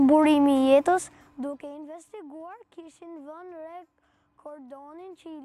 burimi jetës, duke investiguar, kishin vën rekë, kordonin që i